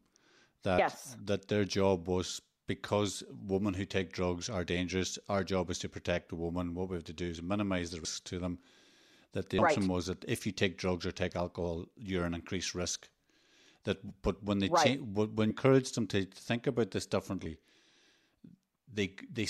that yes. that their job was because women who take drugs are dangerous, our job is to protect the woman. What we have to do is minimize the risk to them that the assumption right. was that if you take drugs or take alcohol, you're an increased risk. That, but when they right. cha- when encourage them to think about this differently, they they